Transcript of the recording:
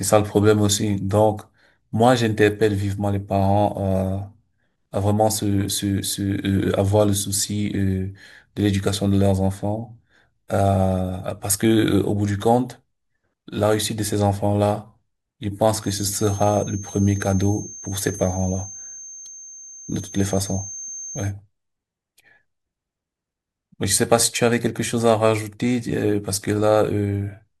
ça le problème aussi. Donc, moi, j'interpelle vivement les parents euh, à vraiment se se se euh, avoir le souci euh, de l'éducation de leurs enfants, euh, parce que euh, au bout du compte. La réussite de ces enfants-là, je pense que ce sera le premier cadeau pour ces parents-là, de toutes les façons. Ouais. Mais je sais pas si tu avais quelque chose à rajouter, euh, parce que là, euh,